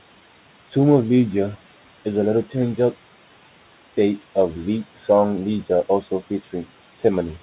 "Tomb of Liegia" is a little-changed update of leaked song "Ligeia", also featuring Timony.